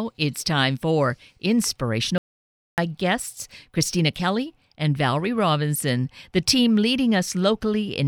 it's time for Inspirational my guests, Christina Kelly and Valerie Robinson, the team leading us locally